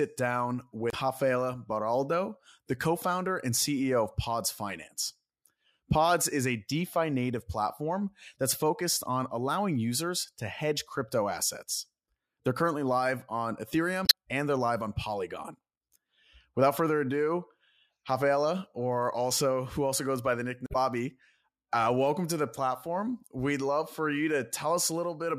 sit down with Rafaela Baraldo, the co founder and CEO of Pods Finance. Pods is a DeFi native platform that's focused on allowing users to hedge crypto assets. They're currently live on Ethereum and they're live on Polygon without further ado, Rafaela, or also who also goes by the nickname Bobby, uh, welcome to the platform. We'd love for you to tell us a little bit